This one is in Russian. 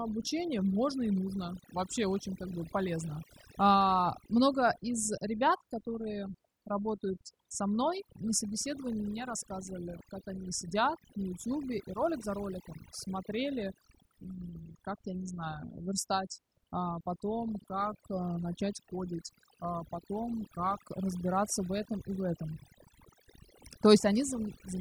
самообучением? Можно и нужно. Вообще очень как бы полезно. А, много из ребят, которые работают со мной, на собеседовании мне рассказывали, как они сидят на YouTube и ролик за роликом смотрели, как, я не знаю, верстать, а, потом как э, начать кодить, а, потом как разбираться в этом и в этом. То есть они занимались